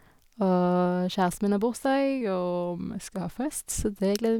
Og kjæresten min har bursdag og vi skal ha fest, så dét gleder jeg